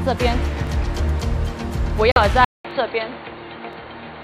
这边，不要在这边。